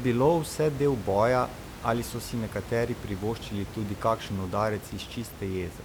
bilo vse del boja ali so si nekateri privoščili tudi kakšen udarec iz čiste jeze?